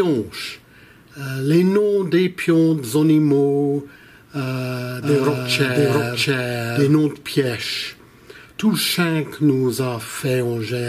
crionches, euh, les noms des pions, des animaux, euh, des rochers, des noms de pièges. Tout chien que nous a fait en